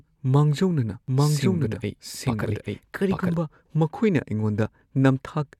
ꯃꯥꯡꯖꯧꯅꯅ ꯁꯤꯡꯕꯗ ꯑꯩ ꯄꯥꯈꯠꯂꯤ ꯀꯔꯤꯒꯨꯝꯕ ꯃꯈꯣꯏꯅ ꯑꯩꯉꯣꯟꯗ ꯅꯝꯊꯥꯛ